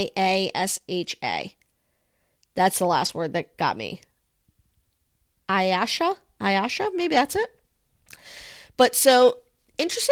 A S H A. That's the last word that got me. Ayasha? Ayasha? Maybe that's it. But so interestingly